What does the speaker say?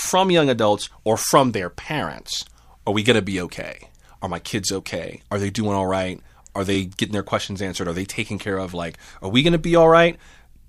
from young adults or from their parents. Are we going to be okay? Are my kids okay? Are they doing all right? Are they getting their questions answered? Are they taken care of? Like, are we going to be all right?